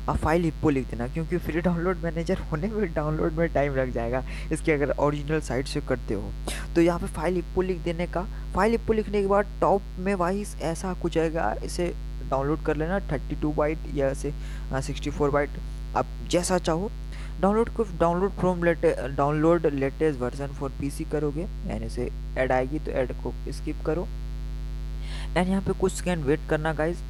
और file hippo लिख देना क्योंकि फ्री डाउनलोड मैनेजर होने में डाउनलोड में टाइम लग जाएगा इसके अगर ओरिजिनल साइट से करते हो तो यहाँ पे फाइल हिप्पो लिख देने का फाइल हिप्पो लिखने के बाद टॉप में वाइस ऐसा कुछ आएगा इसे डाउनलोड कर लेना 32 बाइट या से 64 हाँ, बाइट आप जैसा चाहो डाउनलोड को डाउनलोड फ्रॉम लेटे download latest version for PC करोगे यानी से ऐड आएगी तो ऐड को स्किप करो एंड यहाँ पे कुछ सेकेंड वेट करना गाइज